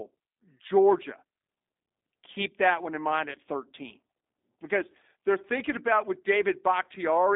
Georgia. Keep that one in mind at 13 because they're thinking about with David Bakhtiari